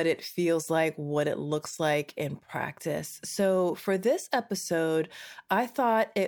it feels like, what it looks like in practice. So, for this episode, I thought it